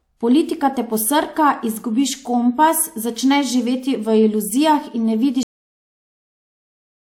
Politika te posrka, izgubiš kompas, začneš živeti v iluzijah in ne vidiš